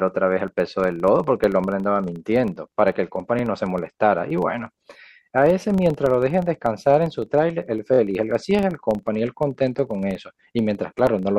otra vez el peso del lodo porque el hombre andaba mintiendo para que el company no se molestara. Y bueno, a ese mientras lo dejen descansar en su tráiler, él feliz. El- así es el company, él contento con eso. Y mientras, claro, no lo